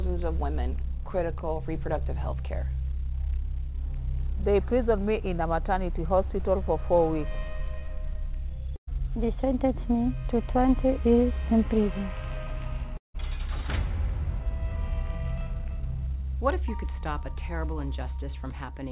of women critical reproductive health care. They imprisoned me in a maternity hospital for four weeks. They sentenced me to 20 years in prison. What if you could stop a terrible injustice from happening